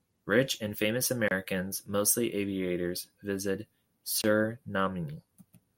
Rich and famous Americans, mostly aviators, visited Suriname.